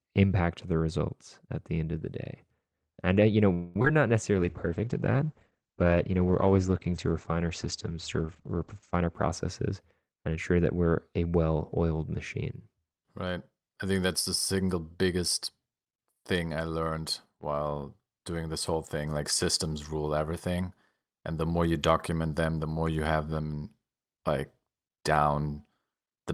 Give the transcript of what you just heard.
impact the results at the end of the day. And, uh, you know, we're not necessarily perfect at that, but, you know, we're always looking to refine our systems, to re- refine our processes, and ensure that we're a well oiled machine. Right. I think that's the single biggest thing I learned while doing this whole thing. Like, systems rule everything. And the more you document them, the more you have them, like, down, the